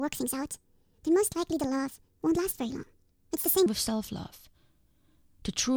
work things out, then most likely the love won't last very long. It's the same with self love. To truly